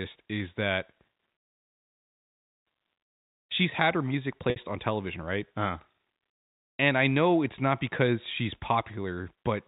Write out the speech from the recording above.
is that she's had her music placed on television, right? Uh-huh. And I know it's not because she's popular, but